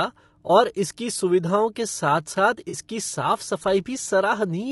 और इसकी सुविधाओं के साथ साथ इसकी साफ़ सफ़ाई भी सराहनीय